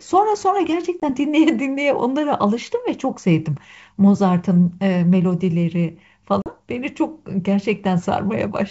Sonra sonra gerçekten dinleye dinleye onlara alıştım ve çok sevdim. Mozart'ın e, melodileri falan beni çok gerçekten sarmaya